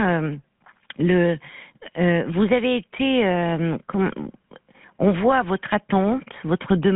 euh, le euh, vous avez été on voit votre attente, votre